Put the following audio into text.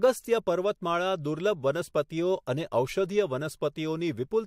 અગસ્ત્ય પર્વતમાળા દુર્લભ વનસ્પતિઓ અને ઔષધીય વનસ્પતિઓની વિપુલતા